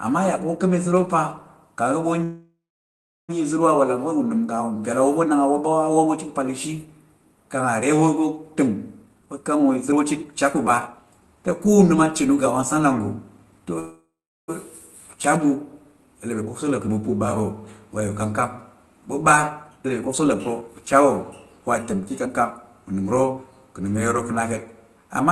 kang a ɓa o nyi izar wo, awalang va̱ unam uhha mpyal awop nak awo a’ wo chit ka̱ pal ishi kan a re wo ko tam, o ka̱m ɗonga te uchar ɓu lop iwosok lep ka̱ na ka̱t. Amma